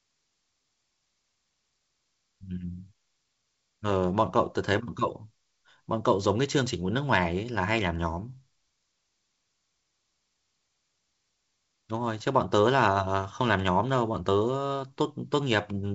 ừ. ờ, bọn cậu tớ thấy bọn cậu bọn cậu giống cái chương trình của nước ngoài ấy, là hay làm nhóm đúng rồi chứ bọn tớ là ờ, không làm nhóm đâu bọn tớ tốt tốt nghiệp